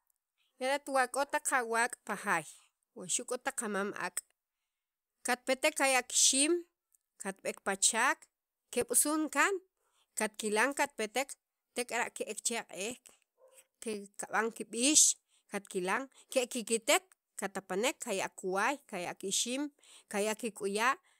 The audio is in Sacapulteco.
Era'at wa k'o taq awak' pa jaay wuxu' k'o taq a mam ak' katpetek kaya' kixiim katb'eek pa chaak keb'usun kan katkilan katpetek tek'era' ke'ek che aq'ej ki kab'an kib'iix katkilan kekikitek katapanek kaya' kiwaay kaya' kixiim kaya' kik'uya'